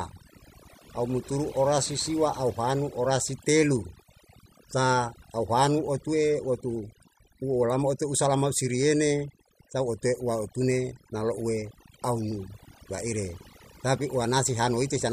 au muturu orasi siwa, au hanu orasi telu sa au hanu o teu wotu uo lama otu usalama usiriene sau ote u a otune nalo'ue aunu wa ere tapi uana si hanu ite sanasa